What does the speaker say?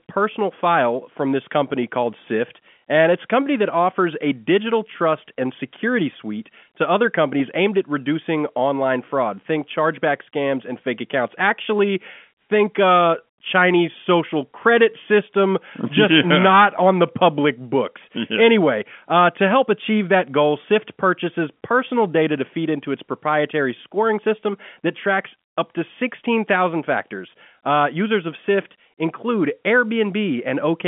personal file from this company called Sift, and it's a company that offers a digital trust and security suite to other companies aimed at reducing online fraud. Think chargeback scams and fake accounts. Actually think uh, Chinese social credit system, just yeah. not on the public books. Yeah. Anyway, uh, to help achieve that goal, SIFT purchases personal data to feed into its proprietary scoring system that tracks up to 16,000 factors. Uh, users of Sift include Airbnb and